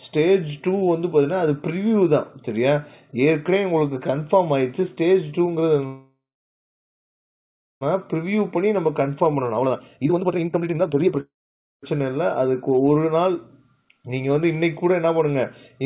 stage two வந்து பார்த்திங்கன்னா அது ப்ரிவியூ தான் சரியா ஏற்கனவே உங்களுக்கு கன்ஃபார்ம் ஆயிடுச்சு ஸ்டேஜ் டூங்கிறதுனா ப்ரிவியூ பண்ணி நம்ம கன்ஃபார்ம் பண்ணணும் அவ்வளோதான் இது வந்து பார்த்தீங்கன்னா இன்கம்ப்ளீட் இருந்தால் பெரிய பிரச்சனை இல்லை அதுக்கு ஒரு நாள் நீங்கள் வந்து இன்றைக்கி கூட என்ன பண்ணுங்கள்